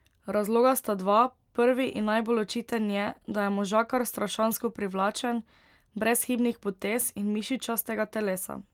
Razloga sta dva, prvi in najbolj očiten je, da je možakar strašansko privlačen, brezhibnih potez in mišičastega telesa.